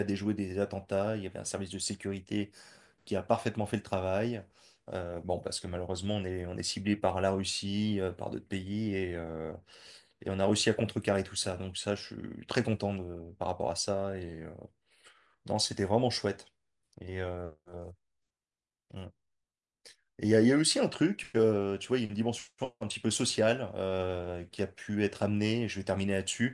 à déjouer des attentats. Il y avait un service de sécurité qui a parfaitement fait le travail. Euh, bon, parce que malheureusement, on est, on est ciblé par la Russie, euh, par d'autres pays, et, euh, et on a réussi à contrecarrer tout ça. Donc ça, je suis très content de- par rapport à ça. Et euh, non, c'était vraiment chouette. Et euh, Et Il y a, il y a aussi un truc, euh, tu vois, il y a une dimension un petit peu sociale euh, qui a pu être amenée, et je vais terminer là-dessus.